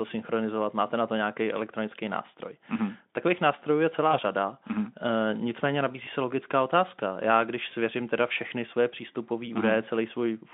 synchronizovat, máte na to nějaký elektronický nástroj. Hmm. Takových nástrojů je celá řada, hmm. e, nicméně nabízí se logická otázka. Já, když svěřím teda všechny své přístupové hmm. údaje, mhm. celý svůj v